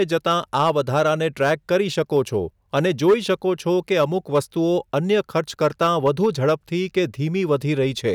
જતાં આ વધારાને ટ્રૅક કરી શકો છો અને જોઈ શકો છો કે અમુક વસ્તુઓ અન્ય ખર્ચ કરતાં વધુ ઝડપથી કે ધીમી વધી રહી છે.